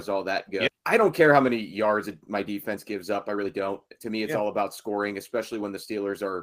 as all that goes. Yeah. I don't care how many yards my defense gives up. I really don't. To me, it's yeah. all about scoring, especially when the Steelers are